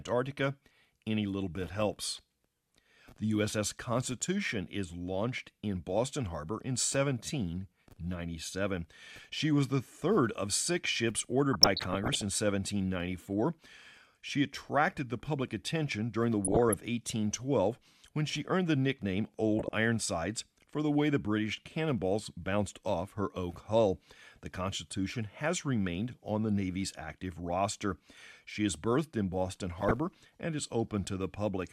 Antarctica, any little bit helps. The USS Constitution is launched in Boston Harbor in 1797. She was the third of six ships ordered by Congress in 1794. She attracted the public attention during the War of 1812 when she earned the nickname Old Ironsides for the way the British cannonballs bounced off her oak hull. The Constitution has remained on the Navy's active roster. She is berthed in Boston Harbor and is open to the public.